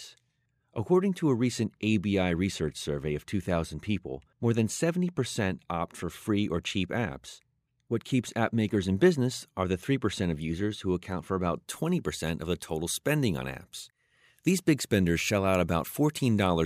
According to a recent ABI research survey of 2,000 people, more than 70% opt for free or cheap apps. What keeps app makers in business are the 3% of users who account for about 20% of the total spending on apps. These big spenders shell out about $14